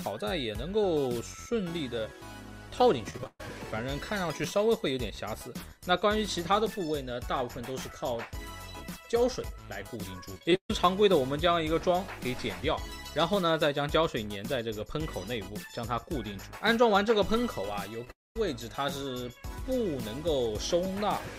好在也能够顺利的套进去吧。反正看上去稍微会有点瑕疵。那关于其他的部位呢，大部分都是靠胶水来固定住，也就是常规的，我们将一个桩给剪掉，然后呢再将胶水粘在这个喷口内部，将它固定住。安装完这个喷口啊，有个位置它是不能够收纳，